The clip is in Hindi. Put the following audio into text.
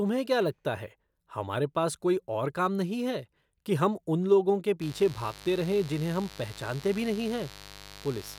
तुम्हें क्या लगता है, हमारे पास कोई और काम नहीं है कि हम उन लोगों के पीछे भागते रहें जिन्हें हम पहचानते भी नहीं हैं? पुलिस